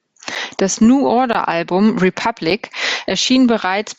Das New Order-Album "Republic" erschien bereits